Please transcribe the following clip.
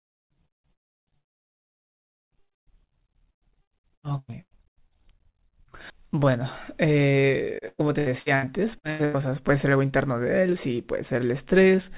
Ok. Bueno, eh, como te decía antes, pueden ser cosas, puede ser algo interno de él, sí, puede ser el estrés,